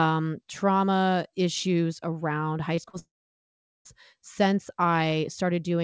um, trauma issues around high school since I started doing